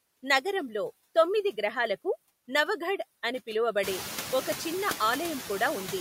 నగరంలో తొమ్మిది గ్రహాలకు నవఘడ్ అని పిలువబడే ఒక చిన్న ఆలయం కూడా ఉంది.